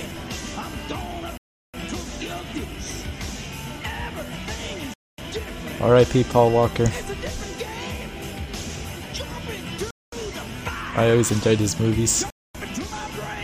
R.I.P. Paul Walker. I always enjoyed his movies.